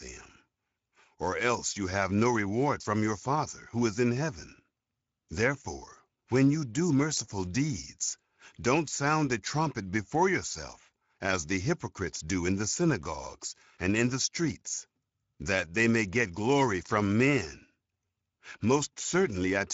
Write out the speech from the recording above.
them, or else you have no reward from your Father who is in heaven. Therefore, when you do merciful deeds, don't sound a trumpet before yourself, as the hypocrites do in the synagogues and in the streets, that they may get glory from men. Most certainly I